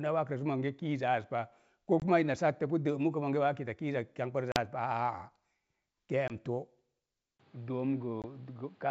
wakrə sə monge kiizaa az pa, koo kuma ina sattəpu də mukə monge waa kitakiiza kamkpa rəzza az pa, aa á, ke̱'en to', doom gə,